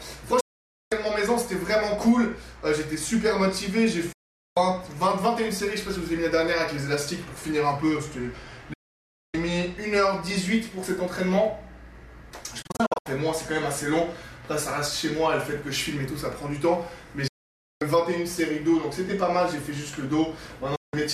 Franchement, l'entraînement maison, c'était vraiment cool. Euh, j'étais super motivé. J'ai fait bah, 21 séries, je sais pas si vous avez mis la dernière avec les élastiques pour finir un peu. C'était mis 1h18 pour cet entraînement. Je pensais avoir fait moi. c'est quand même assez long. Là, ça reste chez moi, le fait que je filme et tout, ça prend du temps. Mais j'ai 21 séries d'eau. donc c'était pas mal. J'ai fait juste le dos. Maintenant, vais m'étirer